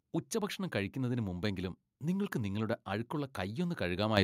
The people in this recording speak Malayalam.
ഉച്ചഭക്ഷണം കഴിക്കുന്നതിന് മുമ്പെങ്കിലും നിങ്ങൾക്ക് നിങ്ങളുടെ അഴുക്കുള്ള കൈയൊന്നു കഴുകാമായിരുന്നു.